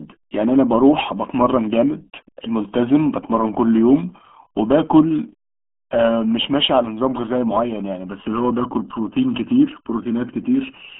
يعني أنا بروح بتمرن جامد ملتزم بتمرن كل يوم وباكل آه، مش ماشي على نظام غذائي معين يعني بس اللي هو باكل بروتين كتير بروتينات كتير